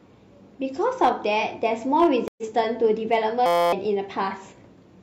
because of that there's more resistance to development than in the past